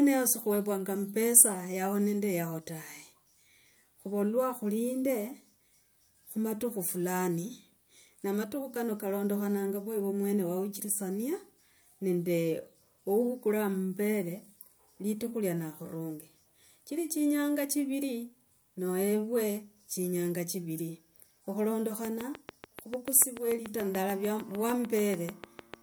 avwenao sikhuevwanga amapesa yahoo nende yahoo tae, khuvalwa khulinde khumatukhu fulani. Na matukhu kana kalondikhananga lwa ive mwene wa uchilisiana nende ouvukula mambere litukhu iya na akhurunge chili chinyanga chiviri nohevwe chinyanga chiviri akhulondekhana kwukusi vwe elitre ndala vya mambere